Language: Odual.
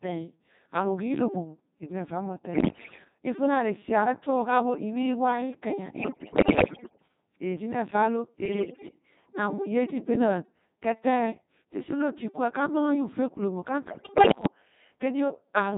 mooteeny, aro oghiilom obho eedi be neva mooteey even esi ari tuugha bho ibho ighua ipu bho imikanya ibho ineghea miikanya eedi neva lo eedi no awuny eedi be keeteeny te asi olo odi kua, kana oong uvekulom obho,